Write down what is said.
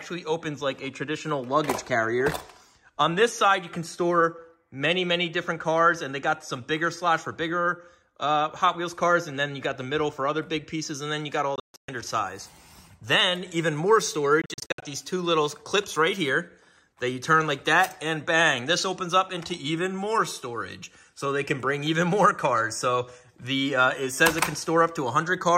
actually opens like a traditional luggage carrier, on this side, you can store many, many different cars, and they got some bigger slots for bigger uh, Hot Wheels cars, and then you got the middle for other big pieces, and then you got all the standard size. Then, even more storage, it's got these two little clips right here that you turn like that, and bang, this opens up into even more storage. So they can bring even more cars. So the uh, it says it can store up to 100